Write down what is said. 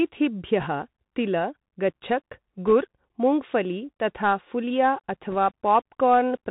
अतिथिभ्यः तिल, गच्छक्, गुर, मूङ्गफली तथा फुलिया अथवा पॉपकॉर्न्